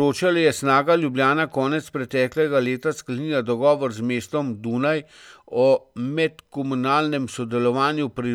poročali, je Snaga Ljubljana konec preteklega leta sklenila dogovor z mestom Dunaj o medkomunalnem sodelovanju pri